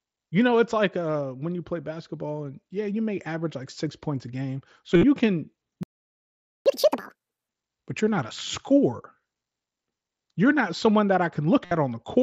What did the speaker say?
You know, it's like uh when you play basketball and yeah, you may average like 6 points a game. So you can you can shoot the ball, but you're not a scorer. You're not someone that I can look at on the court